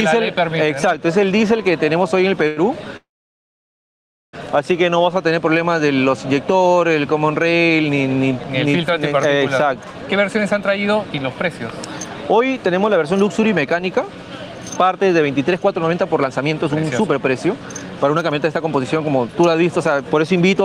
lo Exacto, es el diésel que tenemos hoy en el Perú, así que no vas a tener problemas de los inyectores, el common rail, ni... el filtro eh, antiparticular. Exacto. ¿Qué versiones han traído y los precios? Hoy tenemos la versión Luxury mecánica, parte de 23.490 por lanzamiento, es un super precio para una camioneta de esta composición como tú la has visto. por eso invito